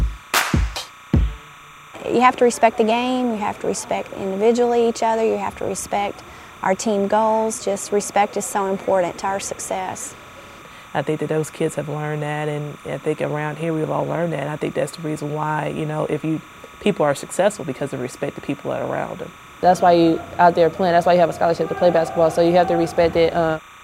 You have to respect the game. You have to respect individually each other. You have to respect our team goals. Just respect is so important to our success. I think that those kids have learned that, and I think around here we've all learned that. I think that's the reason why you know if you people are successful because they respect the people that are around them. That's why you out there playing. That's why you have a scholarship to play basketball. So you have to respect it. Um,